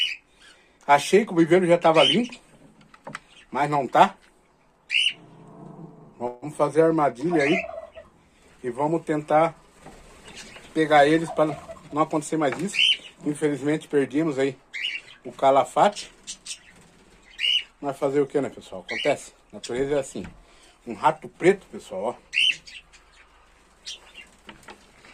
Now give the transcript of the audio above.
Achei que o viveiro já estava limpo. Mas não tá. Vamos fazer armadilha aí. E vamos tentar pegar eles para não acontecer mais isso. Infelizmente perdemos aí o calafate. Mas fazer o que, né, pessoal? Acontece. A natureza é assim. Um rato preto, pessoal, ó.